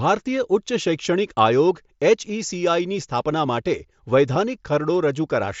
ભારતીય ઉચ્ચ શૈક્ષણિક આયોગ એચઇસીઆઇની સ્થાપના માટે વૈધાનિક ખરડો રજૂ કરાશે.